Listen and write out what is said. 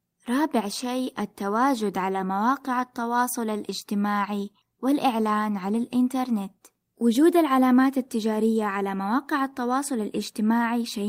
رابع شيء التواجد على مواقع التواصل الاجتماعي والإعلان على الإنترنت وجود العلامات التجارية على مواقع التواصل الاجتماعي شيء